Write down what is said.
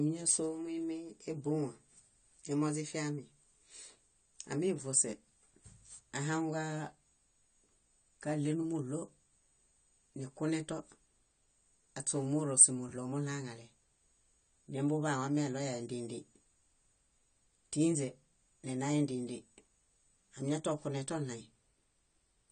ñásoo muimi ébõwa, nimoźifiami, ámivose, ahaŋu kaa- káɭenumuɭuo, nikunẽto, aśe ómurosimuɭuo muɭaŋale. Nimbuḃaan wameɭoyae endindi, tíinźe, nina endindi. Añatokunẽtoɭaĩ,